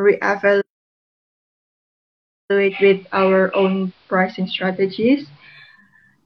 reevaluate with our own pricing strategies.